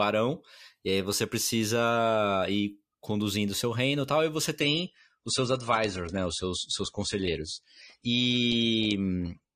barão, e aí você precisa ir conduzindo seu reino e tal, e você tem os seus advisors, né, os seus, seus conselheiros. E hum,